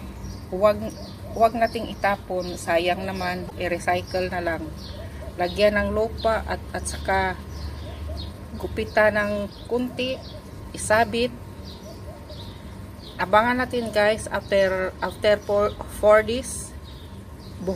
Huwag, huwag nating itapon, sayang naman, i-recycle na lang lagyan ng lupa at, at saka gupitan ng kunti isabit abangan natin guys after after 4 days